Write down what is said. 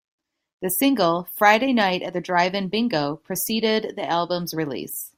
The single "Friday Night at the Drive-in Bingo" preceded the album's release.